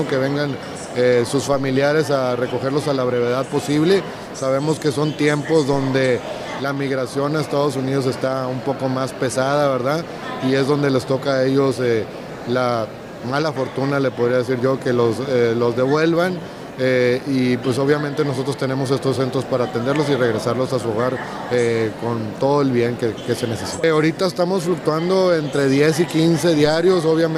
que vengan eh, sus familiares a recogerlos a la brevedad posible. Sabemos que son tiempos donde la migración a Estados Unidos está un poco más pesada, ¿verdad? Y es donde les toca a ellos. Eh, la mala fortuna, le podría decir yo, que los, eh, los devuelvan. Eh, y pues obviamente nosotros tenemos estos centros para atenderlos y regresarlos a su hogar eh, con todo el bien que, se necesita. ahorita estamos fluctuando entre 10 y 15 diarios, obviamente